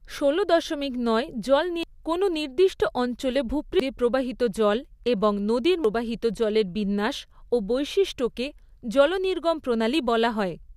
ষোলো দশমিক নয় জল কোনো নির্দিষ্ট অঞ্চলে ভূপৃষ্ঠের দিয়ে প্রবাহিত জল এবং নদীর প্রবাহিত জলের বিন্যাস ও বৈশিষ্ট্যকে জলনির্গম প্রণালী বলা হয়।